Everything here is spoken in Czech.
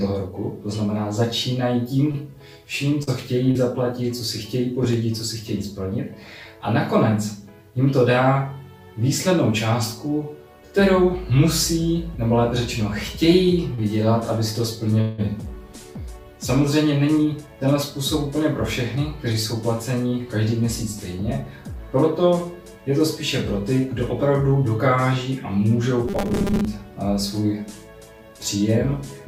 toho roku, to znamená začínají tím vším, co chtějí zaplatit, co si chtějí pořídit, co si chtějí splnit a nakonec jim to dá výslednou částku kterou musí, nebo lépe řečeno chtějí vydělat, aby si to splnili. Samozřejmě není tenhle způsob úplně pro všechny, kteří jsou placeni každý měsíc stejně, proto je to spíše pro ty, kdo opravdu dokáží a můžou ovlivnit eh, svůj příjem